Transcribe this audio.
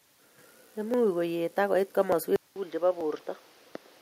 Imuche koyet ak koit kosmoswek tugul chebo borto